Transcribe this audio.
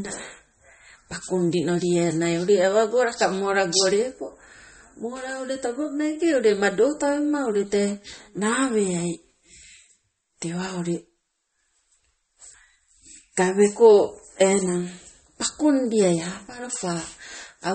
pakundi nolien nai ule awago laka moola go lepo, mola ule taba meeke ule mado tawamma ule tee naweai, tewa ule gaweko enang pakundiai apa lopa